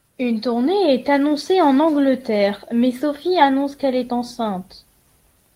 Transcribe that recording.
Une tournée est annoncée en Angleterre mais Sophie annonce qu'elle est enceinte.